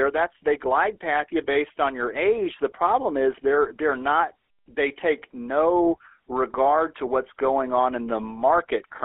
That's they glide path you based on your age. The problem is they're they're not they take no regard to what's going on in the market